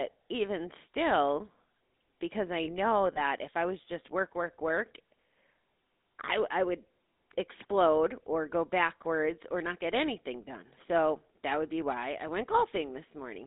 even still, because I know that if I was just work, work, work, I, I would explode or go backwards or not get anything done. So that would be why I went golfing this morning,